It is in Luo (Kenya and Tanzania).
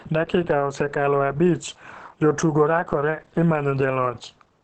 dakika osekalo abich ,jotugo rakore, imanyo loch.